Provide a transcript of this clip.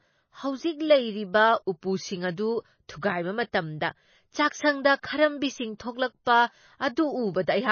ꯍꯧꯖꯤꯛ ꯂꯩꯔꯤꯕ ꯎꯄꯨꯁꯤꯡ ꯑꯗꯨ ꯊꯨꯒꯥꯏꯕ ꯃꯇꯝꯗ ꯆꯥꯛꯁꯪꯗ ꯈꯔꯝꯕꯤꯁꯤꯡ ꯊꯣꯛꯂꯛꯄ ꯑꯗꯨ ꯎꯕꯗ ꯑꯩꯍꯥꯛ